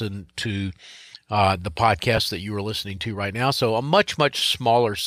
to uh, the podcast that you are listening to right now. So a much, much smaller